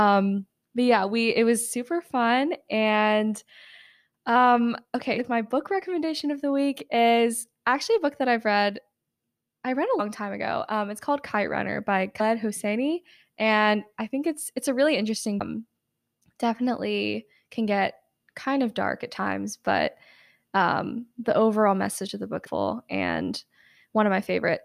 Um, but yeah, we it was super fun and um, okay, like my book recommendation of the week is actually a book that I've read. I read a long time ago. Um, it's called Kite Runner by Khaled Hosseini, and I think it's it's a really interesting Um, definitely can get kind of dark at times, but um, the overall message of the book beautiful and one of my favorites.